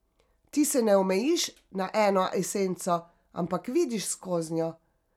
Ti se ne omejiš na eno esenco, ampak vidiš skoznjo.